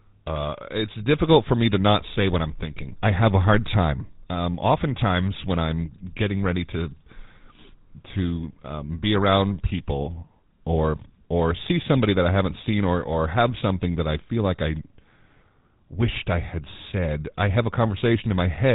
uh, it's difficult for me to not say what I'm thinking. I have a hard time. Um, oftentimes, when I'm getting ready to to um, be around people or or see somebody that I haven't seen or or have something that I feel like I wished I had said, I have a conversation in my head